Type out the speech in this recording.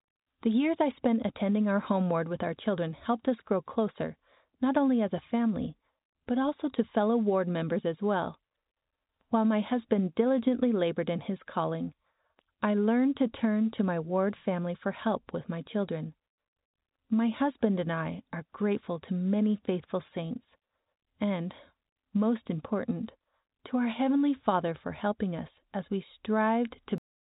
The years I spent attending our home ward with our children helped us grow closer, not only as a family, but also to fellow ward members as well. While my husband diligently labored in his calling, I learned to turn to my ward family for help with my children. My husband and I are grateful to many faithful saints, and, most important, to our Heavenly Father for helping us as we strived to balance